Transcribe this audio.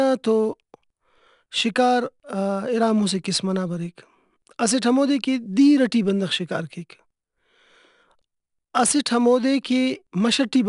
تو شکار اِرا مُسہ قسم ئنا بریک اسٹ ہمودے کہ دِیر ٹی بندغ شکار کیک اسٹ ہمودے کہ مَش ٹی